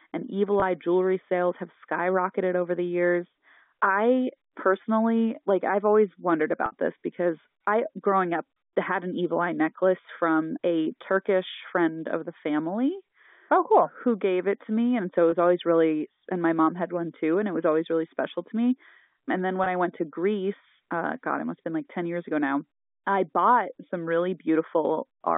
and evil eye jewelry sales have skyrocketed over the years. I personally, like, I've always wondered about this because I, growing up, had an evil eye necklace from a Turkish friend of the family. Oh, cool. Who gave it to me. And so it was always really, and my mom had one too, and it was always really special to me. And then when I went to Greece, uh, God, it must have been like 10 years ago now, I bought some really beautiful